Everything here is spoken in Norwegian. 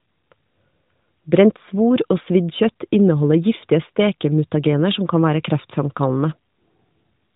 Brent svor og svidd kjøtt inneholder giftige stekemutagener som kan være kreftfremkallende.